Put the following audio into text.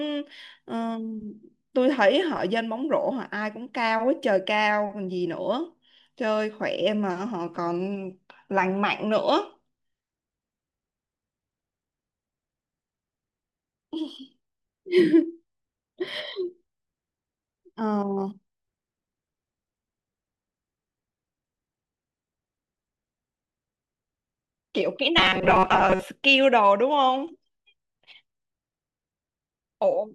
ừm, tôi thấy họ dân bóng rổ họ ai cũng cao hết trời cao còn gì nữa. Chơi khỏe mà họ còn lành mạnh nữa. Ờ, kiểu kỹ năng đồ ờ skill đồ đúng không? ủa